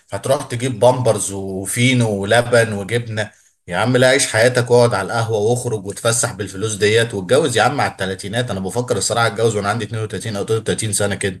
هتروح تجيب بامبرز وفينو ولبن وجبنة يا عم لا عيش حياتك واقعد على القهوة واخرج وتفسح بالفلوس ديت واتجوز يا عم على التلاتينات انا بفكر الصراحة اتجوز وانا عندي 32 او 33 سنة كده